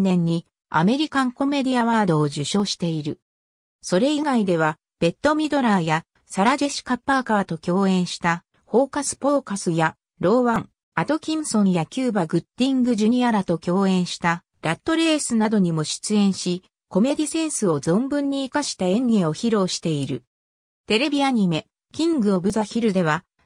年にアメリカンコメディアワードを受賞している。それ以外では、ベッド・ミドラーやサラ・ジェシカ・パーカーと共演したフォーカス・ポーカスやローワン、アトキンソンやキューバ・グッティング・ジュニアらと共演したラットレースなどにも出演し、コメディセンスを存分に活かした演技を披露している。テレビアニメ、キング・オブ・ザ・ヒルでは